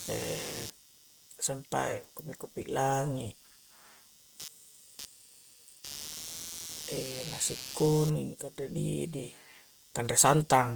e' sampae' kupi'-kupi' langi' e' e' nasi kuning kanre didi', kanre santang',